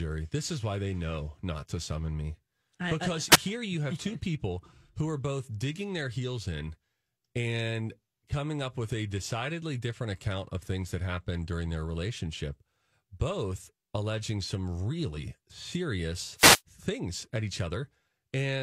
jury. This is why they know not to summon me. Uh, because I, here you have two people who are both digging their heels in and coming up with a decidedly different account of things that happened during their relationship, both alleging some really serious things at each other. And